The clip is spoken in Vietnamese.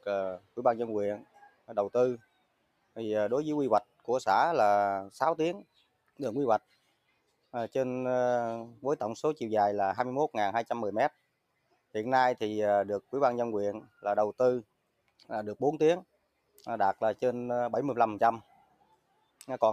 Ủy ban dân huyện đầu tư. Thì đối với quy hoạch của xã là 6 tiếng đường quy hoạch Ờ, trên ờ, với tổng số chiều dài là 21.210 m. Hiện nay thì ờ, được Ủy ban nhân huyện là đầu tư là được 4 tiếng đạt là trên 75%. Còn